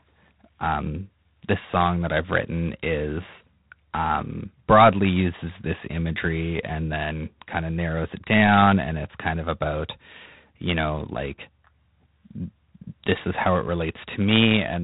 um, this song that I've written is um, broadly uses this imagery and then kind of narrows it down. And it's kind of about, you know, like, this is how it relates to me. And